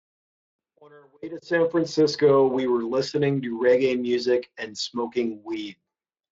On our way to San Francisco, we were listening to reggae music and smoking weed.